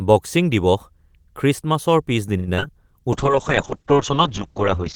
boxing দিৱস, খ্ৰীষ্টমাছৰ পিছদিনা, ১৮৭১ চনত যোগ কৰা